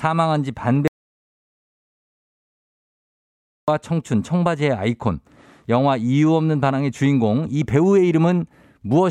사망한 지 반백년이 청춘, 청바지의 아이콘. 영화 이유 없는 반항의 주인공. 이 배우의 이름은